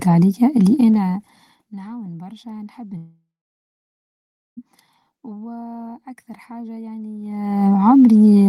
عليا الي أنا نعاون برشا نحب وأكثر حاچة يعني عمري